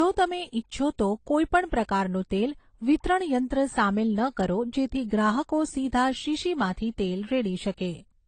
તમે ઇચ્છો તો, કોઈપણ પ્રકારનું તેલ વિતરણ યંત્ર સામેલ ન કરો જેથી ગ્રાહકો સીધા શીશીમાંથી તેલ રેડી શકે.